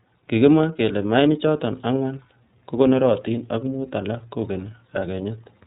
Kikimwa kele maichatak angwan kokonorotin ak mut alak kokeni kakenyet.